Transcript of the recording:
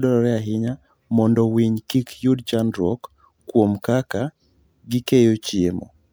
dwarore ahinya mondo winy kik yud chandruok kuom kaka gikeyo chiemo.